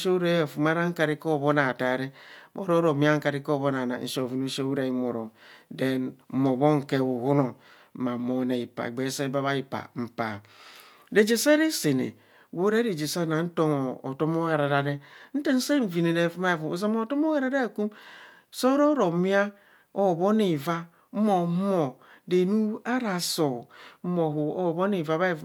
aoshii arai aafum ara nkarika hobho na taa rei ororo mia nkarika abho na naa nshii bhoven oshii arai maro then nhumo bho nku ehuhuno ma bhonee ipaa eybee see baa bhai paa mpaa reje saa resaana gwo ra reje saa na tongho oharara re nta saa vinene heruma rum ozama hotam aharara akum saoro mia obho nivaa mohumo renuu ara soo mo huu obho nivaa nyina bha hevuma